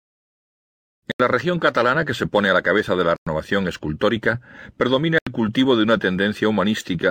En la región catalana que se pone a la cabeza de la renovación escultórica, predomina el cultivo de una tendencia humanística